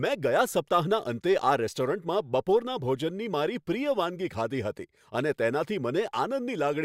મેં ગયા સપ્તાહના અંતે આ રેસ્ટોરન્ટમાં બપોરના ભોજનની મારી પ્રિય વાનગી ખાધી હતી અને તેનાથી મને આનંદની લાગણી